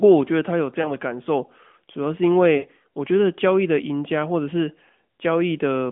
过我觉得他有这的感受，主要是因为我觉得交易的赢家，或者是。交易的